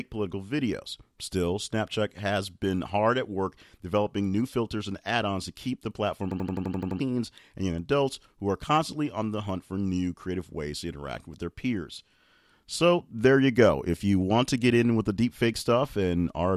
political videos. Still, Snapchat has been hard at work developing new filters and add ons to keep the platform teens and young adults who are constantly on the hunt for new creative ways to interact with their peers. So there you go. If you want to get in with the deepfake stuff and are a